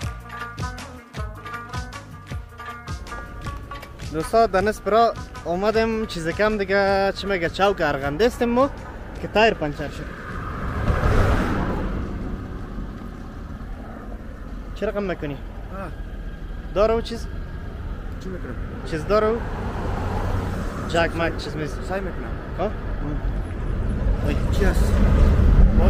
دوستا دنس پرا اومدم چیز کم دیگه چی میگه چوک ارغنده استیم ما که تایر پنچر شد چه رقم میکنی؟ داره او چیز؟ چی میکنم؟ چیز داره او؟ جک مک چیز میز سعی میکنم ها؟ چی هست؟ باش